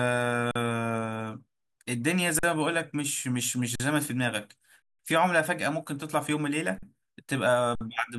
آه الدنيا زي ما بقولك مش مش مش زي ما في دماغك في عملة فجأة ممكن تطلع في يوم وليلة تبقى بعد